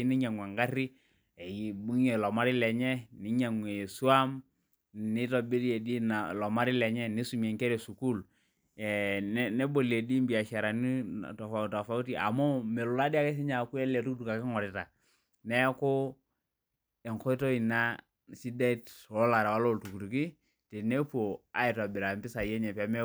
neinyang'u engarri, eibung'e ilo marei lenye, neinyang'u esuom, neitobirie dei ilo marei lenye, neisumie enkera esukuul, nebolie dei imbiasharani tofauti tofauti amuu melo taa sii ninye aaaku ale ltukutuk ake eing'orita, neaku enkoitoi ina sidai too larawak loo ltukituki tenepuo aitobiraa mpisai enye pemeaku